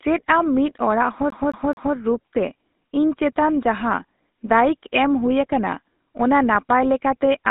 ᱪᱮᱫ ᱟᱢ ᱢᱤᱫ ᱚᱲᱟᱜᱦᱚᱲ ᱨᱩᱯᱛᱮ ᱤᱧ ᱪᱮᱛᱟᱱ ᱡᱟᱸᱦᱟ ᱫᱟᱭᱤᱠ ᱮᱢ ᱦᱩᱭ ᱟᱠᱟᱱᱟ ᱚᱱᱟ ᱱᱟᱯᱟᱭ ᱞᱮᱠᱟᱛᱮ